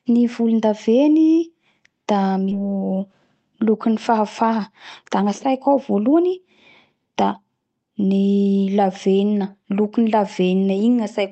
Ny volondaveny da midika ho lokony fahafaha da gnatsaiko ao voalohany da ny lavenina lokony lavenina igny gnatsaiko